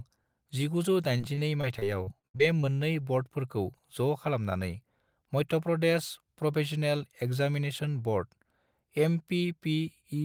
1982 मायथाइयाव बे मोननै बोर्डफोरखौ ज' खालामनानै Madhya Pradesh professional examination board (MPPEB)